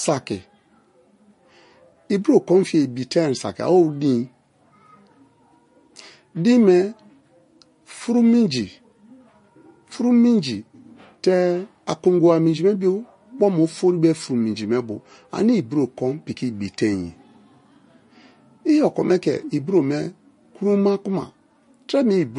saki ibro kon fiye ibitein saki o̱ din din me furu minji fun minji te akunguba minji me bio kpoma ofori be fun minji̱ me bio ane ibro kon piki ibiteinye. I okome ke ibro me kroma kuma treme i inbro